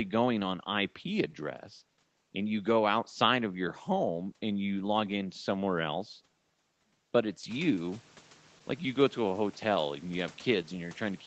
going on IP address and you go outside of your home and you log in somewhere else, but it's you, like you go to a hotel and you have kids and you're trying to keep